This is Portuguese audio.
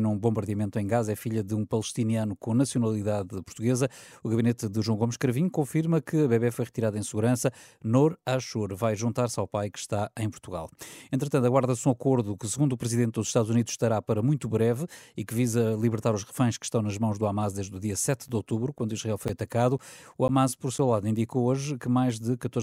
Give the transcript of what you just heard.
num bombardeamento em Gaza é filha de um palestiniano com nacionalidade portuguesa. O gabinete de João Gomes Cravinho confirma que a bebê foi retirada em segurança. Nor Ashur vai juntar-se ao pai que está em Portugal. Entretanto, aguarda-se um acordo que, segundo o presidente dos Estados Unidos, estará para muito breve e que visa libertar os reféns que estão nas mãos do Hamas desde o dia 7 de outubro, quando Israel foi atacado. O Hamas, por seu lado, indicou hoje que mais de 14